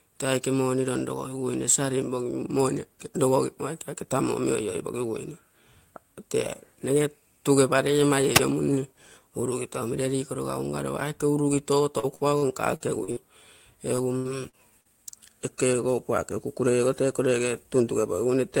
tee aike moni lonlogogiguine. Iko tee lege tugeparei ama iniomunne, lee ligoroga unga lopa ee aike urugito tou kuago nkakegui ege mm ego kukurei ogo tee iko lege tuntugepogiguinei,